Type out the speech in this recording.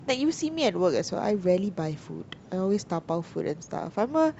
like you see me at work as well I rarely buy food I always dabao food and stuff I'm a